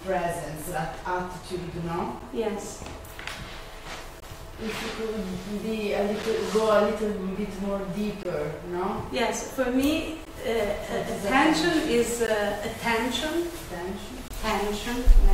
presence, that attitude, no? Yes if you could be a little, go a little bit more deeper, no? Yes, for me, uh, attention is uh, attention. Attention. Tension,